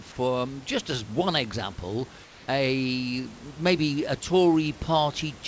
um, just as one example, a maybe a Tory party